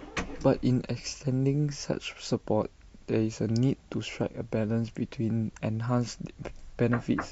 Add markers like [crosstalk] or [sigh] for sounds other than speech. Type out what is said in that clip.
[noise] but in extending such support there is A need to strike A balance between enhanced [noise] benefits